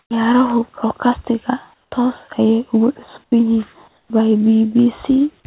ciyaaro podcast-ka toos ee ugu cusub by b.b.c